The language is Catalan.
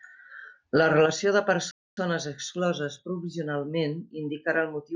La relació de persones excloses provisionalment indicarà el motiu